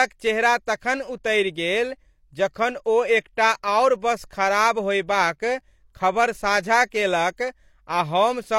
चेहरा तखन उतरि गेल जखन ओ एकटा आओर बस खराब होएबाक खबर साझा केलक आ हमसभ